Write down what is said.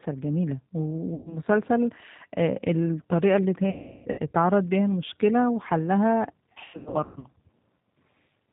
جميلة و- والمسلسل آه، الطريقة اللي هي ات- اتعرض بيها المشكلة وحلها حلوة برضو